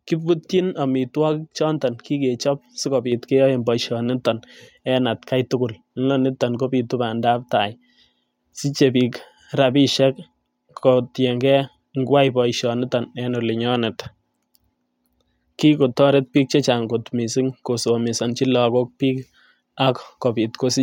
kibutyin amitwogik choto kigechop sigobit keyaen bosionito en ataki tugul. Inonito kobitu bandap tai siche biik rabishek kotiyen gei ngoyai boisionito en oli nyonet. Kigotoret biik che chang' kot mising' kosomesanchi lagok biik ak kobit kosich